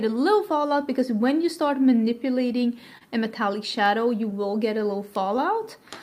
a little fallout because when you start manipulating a metallic shadow, you will get a little fallout.